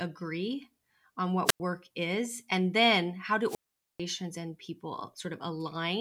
agree on what work is and then how do organizations and people sort of align